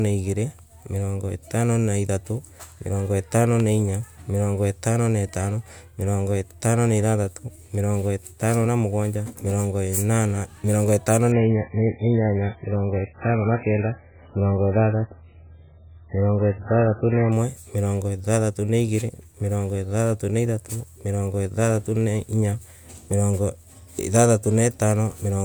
na igiiri. mirongo itano na ithatu. mirongo itano nainya. mirongo itano na ithano. mirongo itano na ithatu. mirongo itano na mugwanja. mirongo itano na inyanya. mirongo itano na ithathatu naigiri mirongo ithatu na ithatu mirongo ithathatu na inya mirongo ithathatu na ithano mirongo